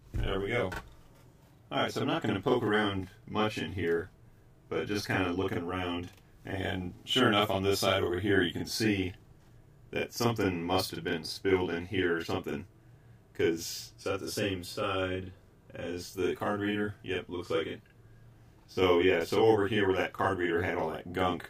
There we go. All right, so I'm not going to poke around much in here, but just kind of looking around. And sure enough, on this side over here, you can see that something must have been spilled in here or something because it's at the same side as the card reader. Yep, looks like it. So yeah, so over here where that card reader had all that gunk,